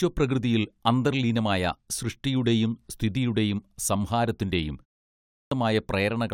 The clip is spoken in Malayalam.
വിശ്വപ്രകൃതിയിൽ അന്തർലീനമായ സൃഷ്ടിയുടെയും സ്ഥിതിയുടെയും സംഹാരത്തിന്റെയും അഗാതമായ പ്രേരണകളാണ്